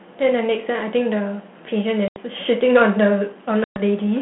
then the next one I think the pigeon is shitting on the on lady